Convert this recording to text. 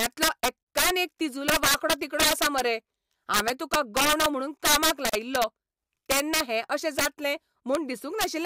एक्कान एक तिजुलो वांकडो तिकडो आसा मरे! हांवें तुका गवंडो म्हुणून कामाक लायिल्लो तेन्ना हें अशें जातलें म्हूण दिसूंक नाशिल्लें